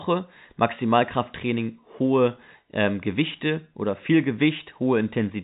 Woche, Maximalkrafttraining, hohe ähm, Gewichte oder viel Gewicht, hohe Intensität,